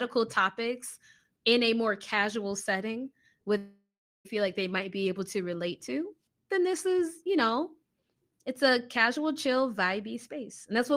topics in a more casual setting, with feel like they might be able to relate to, then this is, you know, it's a casual, chill, vibey space. And that's what